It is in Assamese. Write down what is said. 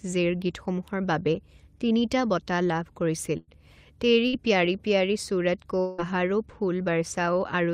এছ-জেৰ গীতসমূহৰ বাবে তিনিটা বঁটা লাভ কৰিছিল তেৰী প্যাৰি প্যাৰি সুৰট কো বাহাৰো ফুল বৰছাও আৰু